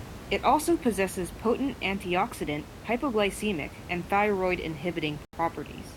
It also possesses potent antioxidant, hypoglycemic and thyroid inhibiting properties.